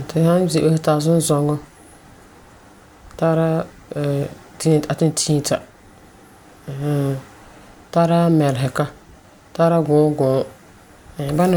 hɛɛn. Tu san ze'ele tu tari zunzoŋɔ. Tara tii atetiita ɛɛn hɛɛn. Tara mɛlesega, tara guuguu. Bana